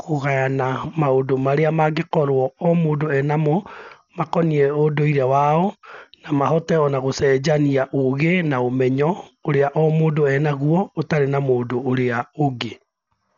kũgayana maũndũ marĩa angĩkorwo o mũndũ ena mo, makoniĩ ũndũire wa o na mahote o na gũcenjania ũgĩ na ũmenyo ũrĩa o mũndũ enagũo ũtarĩ na mũndũ ũrĩa ũngĩ.